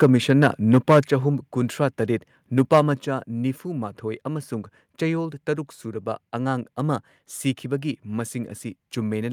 ꯀꯝꯃꯤꯁꯟꯅ ꯅꯨꯄꯥ ꯆꯍꯨꯝ ꯀꯨꯟꯊ꯭ꯔꯥ ꯇꯔꯦꯠ, ꯅꯨꯄꯥꯃꯆꯥ ꯅꯤꯐꯨ ꯃꯥꯊꯣꯏ ꯑꯃꯁꯨꯡ ꯆꯌꯣꯜ ꯇꯔꯨꯛ ꯁꯨꯔꯕ ꯑꯉꯥꯡ ꯑꯃ ꯁꯤꯈꯤꯕꯒꯤ ꯃꯁꯤꯡ ꯑꯁꯤ ꯆꯨꯝꯃꯦꯅ